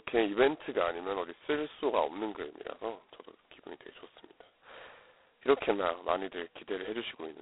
이벤트가 아니면 어디 쓸 수가 없는 그림이라서 저도 기분이 되게 좋습니다. 이렇게나 많이들 기대를 해주시고